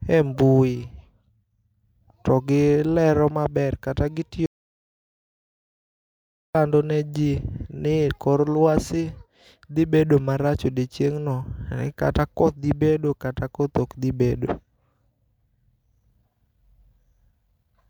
e mbui to gilero maber kata gitiyo gilando ne ji ni kor lwasi thibedo marach odiochieng'no, kata koth thi bedo kata koth ok thi bedo.